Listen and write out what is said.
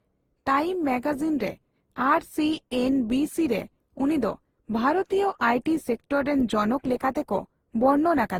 time magazine ᱨᱮ ᱟᱨ C N B C ᱨᱮ ᱩᱱᱤᱫᱚ 'ᱵᱷᱟᱨᱚᱛᱤᱭᱚ ᱟᱭᱴᱤ ᱥᱮᱠᱴᱚᱨ ᱨᱮᱱ ᱡᱚᱱᱚᱠ ' ᱞᱮᱠᱟᱛᱮᱠᱚ ᱵᱚᱨᱱᱚᱱ